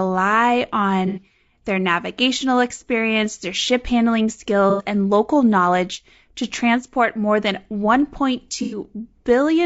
rely on their navigational experience, their ship handling skills, and local knowledge to transport more than $1.2 billion